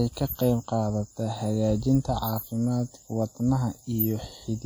ka qaybqaadataa hagaajinta caafimaadka wadnaha iyo